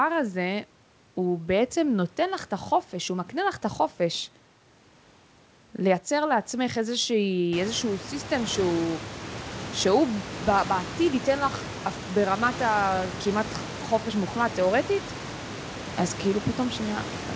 הזה, הוא בעצם נותן לך את החופש, הוא מקנה לך את החופש. לייצר לעצמך איזושהי, איזשהו סיסטם שהוא, שהוא בעתיד ייתן לך ברמת הכמעט חופש מוחלט תיאורטית, אז כאילו פתאום שנייה